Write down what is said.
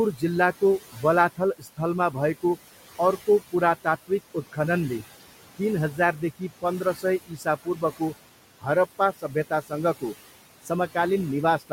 जिल्लाको बलाथल स्थलमा भएको अर्को पुरातात्विक उत्खननले तिन हजारदेखि पन्द्र सय इसापूर्वको हरप्पा सभ्यतासँगको समकालीन निवासलाई